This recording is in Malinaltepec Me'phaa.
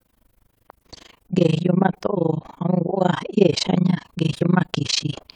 Ge̱jyoꞌ má to̱ꞌo̱o̱ awúun guꞌwáá áꞌyée̱ xáñá, ge̱jyoꞌ má ki̱xi̱i̱,